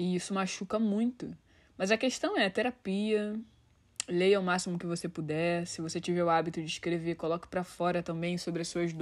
E isso machuca muito. Mas a questão é: terapia, Leia o máximo que você puder. Se você tiver o hábito de escrever, coloque para fora também sobre as suas